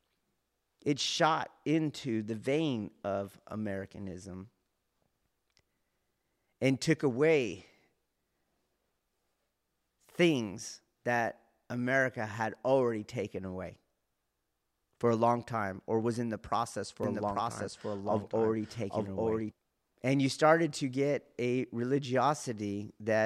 it shot into the vein of Americanism and took away things that America had already taken away for a long time or was in the process for a long time of already taking away. And you started to get a religiosity that